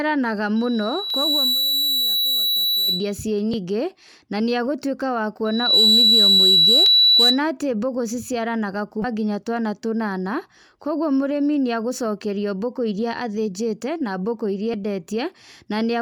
mũno, koguo mũrĩmi nĩakũhota kwendia ciĩ nyingĩ, nanĩegũtwĩka wa kuona umithio mũingĩ, kuona atĩ mbũkũ ciciaranaga kuma nginya atĩ twana tũnana, koguo mũrĩmi nĩagũcokerio mbũkũ iria athĩnjĩte, na mbũkũ iria endetie,